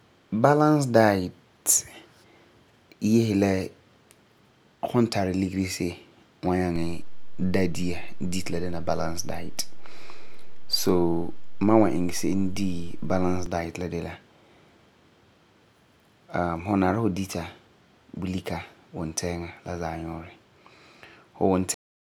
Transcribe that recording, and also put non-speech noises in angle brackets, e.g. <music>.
<hesitation> balance diet yese la fu nari ligeri se'em wa nyaŋɛ di dia ti la dɛna balance diet. So, ma wan iŋɛ se'em di balance diet de la, <hesitation> fu nari fu dita wuntɛɛŋa la bulika la zaanuurɛ. Fu bulika